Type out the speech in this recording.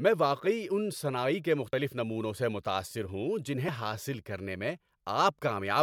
میں واقعی ان صناعی کے مختلف نمونوں سے متاثر ہوں جنہیں حاصل کرنے میں آپ کامیاب